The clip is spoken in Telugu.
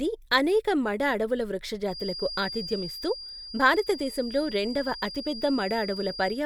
అనేక మడ అడవుల వృక్ష జాతులకు ఆతిథ్యం ఇస్తూ, భారతదేశంలో రెండవ అతిపెద్ద మడ అడవుల